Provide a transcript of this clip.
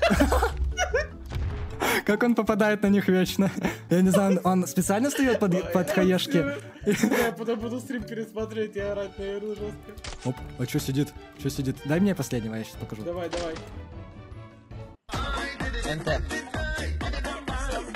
Как он попадает на них вечно. Я не знаю, он, специально встает под, под хаешки? Я потом буду стрим пересмотреть и орать, наверное, жестко. Оп, а что сидит? Что сидит? Дай мне последнего, я сейчас покажу. Давай, давай. НТ.